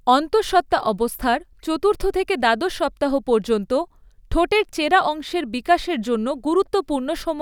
অন্তঃসত্ত্বা অবস্থার চতুর্থ থেকে দ্বাদশ সপ্তাহ পর্যন্ত ঠোঁটের চেরা অংশের বিকাশের জন্য গুরুত্বপূর্ণ